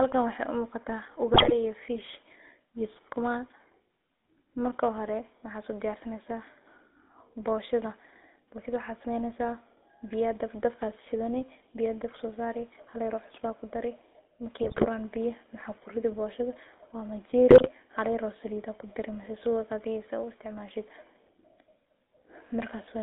Halkan waxee u muqata ugali iyo fish iyo sukuma marka hore ugalida ta sodiyarsani bita aya dabka sari boshaada aya ķdari marka waa